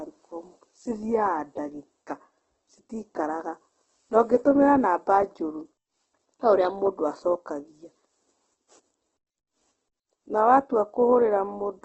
Safaricom cithiaga ndagĩka citiikaraga. Na ũngĩtũmĩra namba njurũ he ũrĩa mũndũ acokagia. Na watua kũhũrĩra mũndũ